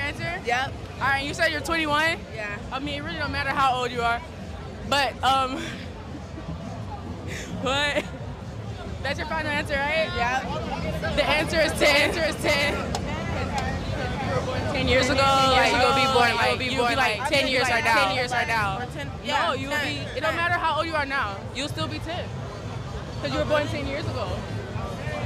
yep. your answer? Yep. All right, you said you're 21? Yeah. I mean, it really don't matter how old you are, but um, but that's your final answer, right? Yeah. The answer is 10. If you were born 10 years ago, like you will be born like you'll be like 10 years 10, right now. 11 or 10. Yeah, no, you will be. It don't matter how old you are now. You'll still be 10 because you were born 10 years ago.